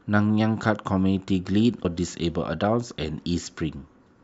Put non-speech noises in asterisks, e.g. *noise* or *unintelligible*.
Nanyang Khek Community *unintelligible* Disabled Adults and East Spring